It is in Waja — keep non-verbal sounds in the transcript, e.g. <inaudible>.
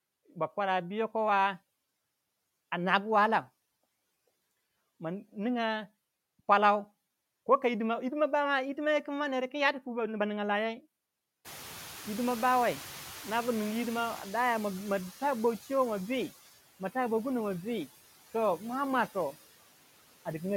bakwara bu yoko wa a nogu wahala ma minga <hesitation> puolou. hidima ba ner wukan yayi pui ba ninga layou <unintelligible> bawai a daya ma ta bochiyo ma bi mat boguno ma biitoh mua mua toh a riganga